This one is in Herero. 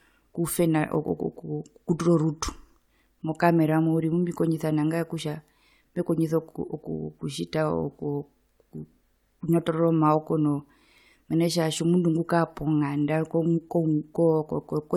okuufena oku oku oku okutura orutu mokameramo mumbikondjisa nangarire mekondjisa okunyotorora omaoko noo mena tja otjomundu ngukara ponganda ko ko koungu koi